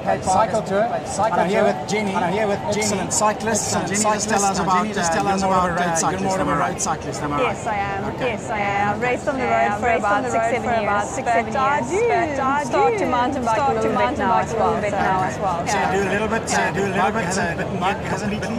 Cape Argus Pick n Pay Cycle Tour. And I'm here with Jennie, excellent cyclist. Now, Jennie, just tell us about uh, you're more of a road cyclist, am I right? Yes, I am. Okay. Uh, I've raced on the road for about six, seven years, but I do start to mountain bike a little bit now as well. So, okay. So yeah. do a little bit. Uh, the bug hasn't bitten